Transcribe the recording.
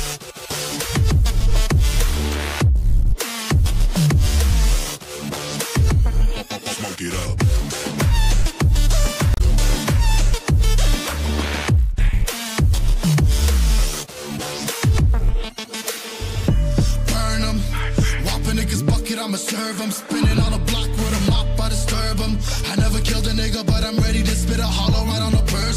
nigga, but I'm ready to spit a hollow.